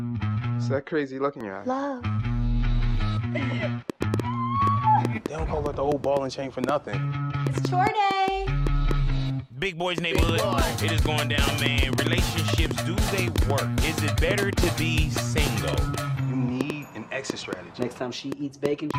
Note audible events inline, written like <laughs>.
It's that crazy looking eye. Love. <laughs> they don't call it the old ball and chain for nothing. It's chore day. Big boys neighborhood, Big boy. it is going down, man. Relationships, do they work? Is it better to be single? You need an exit strategy. Next time she eats bacon,